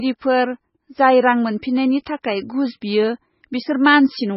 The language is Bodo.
मावख'गिरिफोर, जाय रां मोनफिन्नायनि थाखाय घुस बियो, बिसोर मानसि